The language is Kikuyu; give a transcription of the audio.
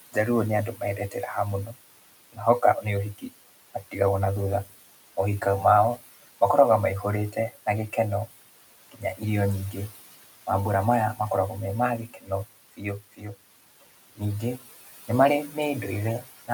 Jaluo nĩ andũ mendete raha mũno, na hoka nĩ ũhiki, matitigagũo na thutha. Mohika mao, makoragũo maihũrĩte na gĩkeno, kinya irio nyingĩ. Mambũra maya makoragũo me magĩkeno biũ biũ. Ningĩ, nĩ marĩ mĩndũire na